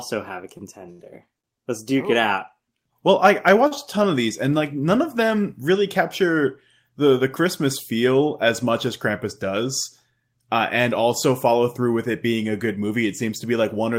also have a contender. Let's duke oh. it out. Well, I, I watched a ton of these, and like none of them really capture the the Christmas feel as much as Krampus does. Uh, and also follow through with it being a good movie. It seems to be like one or